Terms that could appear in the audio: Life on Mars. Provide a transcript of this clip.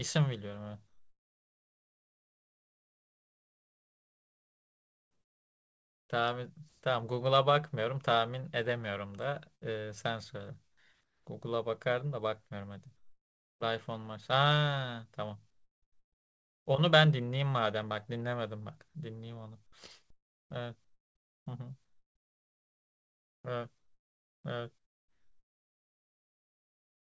İsim biliyorum. evet. Tahmin, tamam Google'a bakmıyorum. Tahmin edemiyorum da. Ee, sen söyle. Google'a bakardım da bakmıyorum hadi. Life on Mars. Ha, tamam. Onu ben dinleyeyim madem. Bak dinlemedim bak. Dinleyeyim onu. Evet. Hı hı. Evet. Evet.